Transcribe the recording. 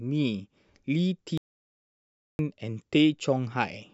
Mee Lee Ti and Tay Chong Hai